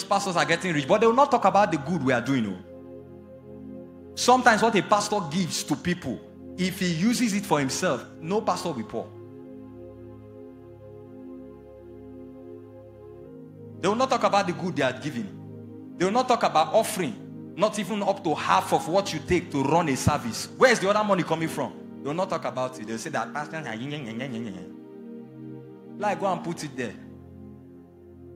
pastors are getting rich, but they will not talk about the good we are doing. Oh. Sometimes what a pastor gives to people, if he uses it for himself, no pastor will be poor. They will not talk about the good they are giving. They will not talk about offering, not even up to half of what you take to run a service. Where is the other money coming from? They will not talk about it. They'll say that pastor. Ah, like, go and put it there.